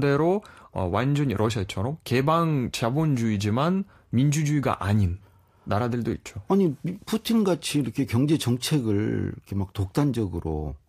반대로 어, 완전히 러시아처럼 개방 자본주의지만 민주주의가 아닌 나라들도 있죠. 아니 푸틴 같이 이렇게 경제 정책을 이렇게 막 독단적으로